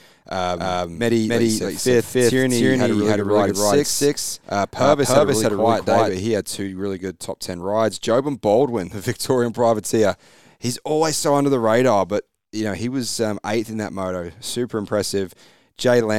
um, Medi, like you said, fifth. Tierney had a really good ride in sixth. Uh, Purvis had a really quiet day, but he had two really good top 10 rides. Jobin Baldwin, the Victorian privateer, he's always so under the radar, but you know, he was um, eighth in that moto. Super impressive. Jay